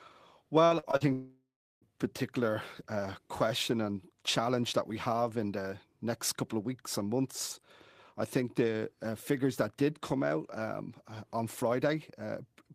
Well, I think particular uh, question and challenge that we have in the next couple of weeks and months. I think the uh, figures that did come out um, uh, on Friday uh,